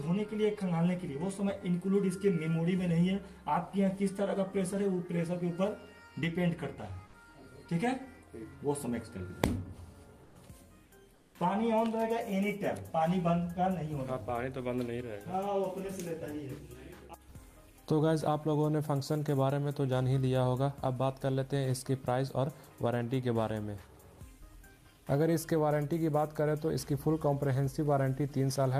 धोने के लिए खंगालने के लिए वो समय इंक्लूड इसके मेमोरी में नहीं है आपके यहाँ किस तरह का प्रेशर है वो प्रेशर के ऊपर डिपेंड करता है ठीक है वो समय एक्सटर्नल पानी ऑन रहेगा एनी टाइम पानी बंद का नहीं होगा हाँ, पानी तो बंद नहीं रहेगा हाँ वो अपने से लेता ही है तो गैज़ आप लोगों ने फंक्शन के बारे में तो जान ही लिया होगा अब बात कर लेते हैं इसकी प्राइस और वारंटी के बारे में अगर इसके वारंटी की बात करें तो इसकी फुल कॉम्प्रहेंसिव वारंटी तीन साल